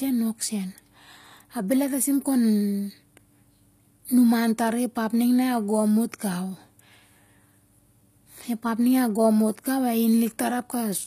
Ap bel a tasim kon numan tari ep ap ning na gom o't gau. Ep up ning a gom o't gau, a ainlik tar,